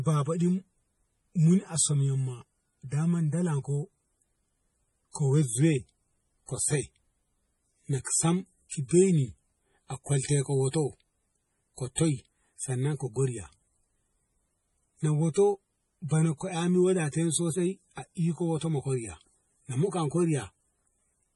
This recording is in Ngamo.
babadim mun a son yamma daman dalan ko koye zuyei kose nak sam ki beni a kwaltan ko wato ka toi sannan ka go riya na woto banakko eni wadatan sosai a iko wato moko riya na mukon ko riya